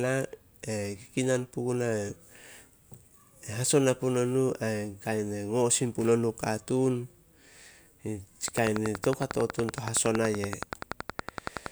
E kinan puguna e hasona punonuh ain kain e ngo sin punonuh o katuun. Toukato tun to hasona ye